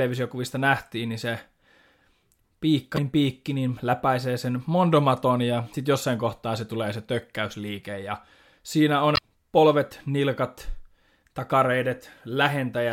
televisiokuvista nähtiin, niin se piikkarin piikki niin läpäisee sen mondomaton ja sitten jossain kohtaa se tulee se tökkäysliike ja siinä on polvet, nilkat, takareidet, lähentäjät